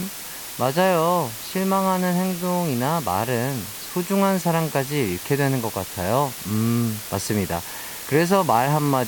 맞아요. 실망하는 행동이나 말은 소중한 사람까지 잃게 되는 것 같아요. 음, 맞습니다. 그래서 말 한마디,